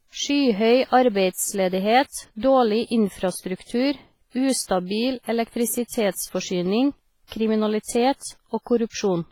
Skyhøy arbeidsledighet, dårlig infrastruktur, ustabil elektrisitetsforsyning, kriminalitet og korrupsjon.